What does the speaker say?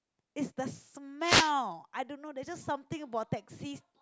is the smell I don't know there's just something about taxis